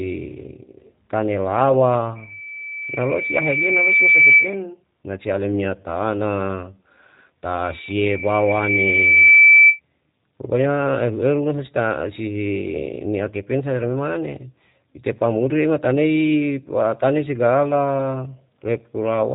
tanelawa, nalo'o si aheliya nalo si masa kepen, na si ale minya tanah, tasiye, bawane, pokoknya eru eru me ne si ta si niya kepen saire mane, tepamuru re ma tanei paatane segala, re pulawane,